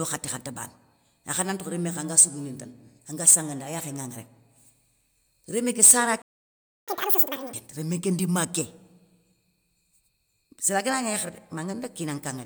khati kha nta bana, akha nantokho rémé kha anga sougoundini tane anga sangana da ayakhé nganŋe rek, rémé ké sara kénta ado séréssou nta bana rémé nkén da, rémé nké ndi ma ké, séra ganagna yakharé rék manga ndaga kina nka ŋa